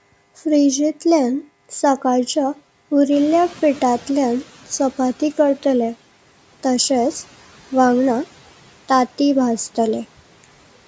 Fridge तयान सकाळचा उरिल्या पितातल्यान चपाती कर्त्ले तसेच वांदगा ताती भाजतले।